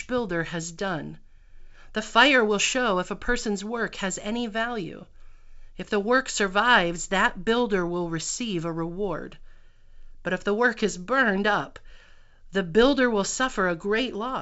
builder has done. The fire will show if a person's work has any value. If the work survives, that builder will receive a reward. But if the work is burned up, the builder will suffer a great